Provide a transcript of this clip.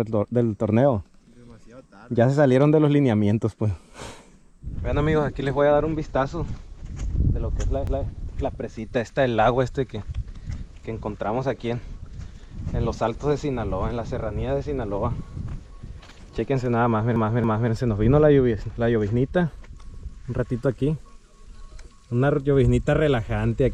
del, torneo. Demasiado tarde. Ya se salieron de los lineamientos, pues. Bueno amigos, aquí les voy a dar un vistazo de lo que es la, presita esta, el lago este que, encontramos aquí en, los altos de Sinaloa, en la serranía de Sinaloa. Chequense nada más, miren, se nos vino la, lluvia la lloviznita un ratito aquí. Una lloviznita relajante